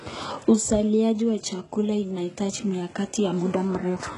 Uzalishaji wa chakula unahitaji mikakati ya muda mrefu.